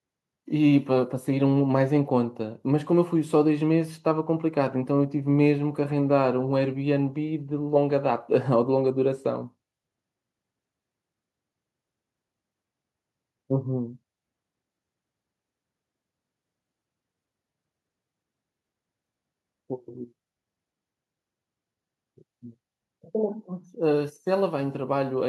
e para sair um mais em conta. Mas como eu fui só dois meses, estava complicado, então eu tive mesmo que arrendar um Airbnb de longa data ou de longa duração. Uhum. Uh, se ela vai em trabalho, a